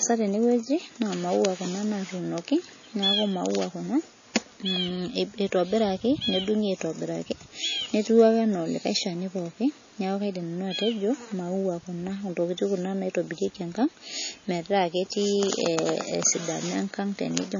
aasa tenewueji, naa maua kuna natuunoki, neeku maua kuna. Itobiraki nedung'i aitobiraki. Netiu ake enaa olikae shani pookin, neeku kaidim nanu atejo imaua kuna, intokiting kuna naitobirieki enkang metaa ketii esidano enkang tenijing'u